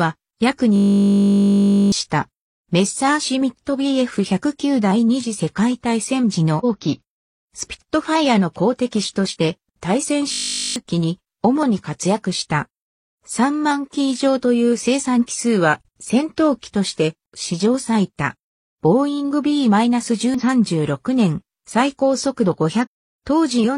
は約2した。メッサーシミット BF109 第二次世界大戦時の闘機。スピットファイアの公的種として対戦初期に主に活躍した。3万機以上という生産機数は戦闘機として史上最多。ボーイング B-17 1936年、最高速度 当時4